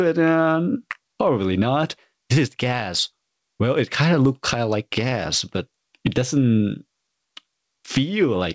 Um, probably not. Is it gas? Well, it kind of looks kind of like gas, but it doesn't feel like